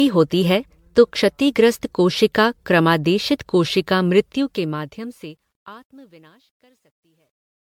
होती है तो क्षतिग्रस्त कोशिका क्रमादेशित कोशिका मृत्यु के माध्यम से आत्म विनाश कर सकती है,